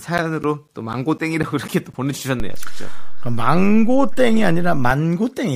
사연으로 또 망고 땡이라고 이렇게 또 보내주셨네요. 진짜. 망고 땡이 아니라 만고